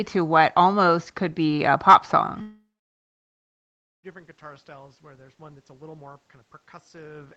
to what almost could be a pop song. different guitar styles where there's one that's a little more kind of percussive